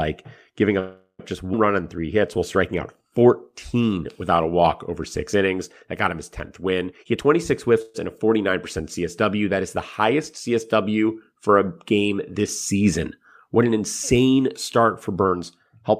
like giving up just one run and three hits while striking out 14 without a walk over six innings. That got him his 10th win. He had 26 whiffs and a 49% CSW. That is the highest CSW for a game this season. What an insane start for Burnes, helping